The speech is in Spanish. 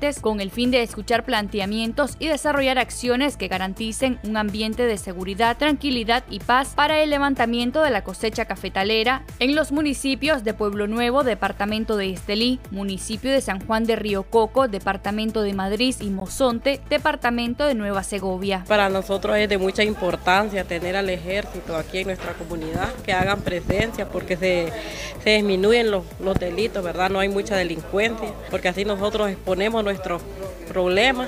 con el fin de escuchar planteamientos y desarrollar acciones que garanticen un ambiente de seguridad, tranquilidad y paz para el levantamiento de la cosecha cafetalera en los municipios de Pueblo Nuevo, departamento de Estelí, municipio de San Juan de Río Coco, departamento de Madrid y Mozonte, departamento de Nueva Segovia. Para nosotros es de mucha importancia tener al ejército aquí en nuestra comunidad, que hagan presencia porque se, disminuyen los, los delitos, ¿verdad? No hay mucha delincuencia, porque así nosotros exponemos nuestros problemas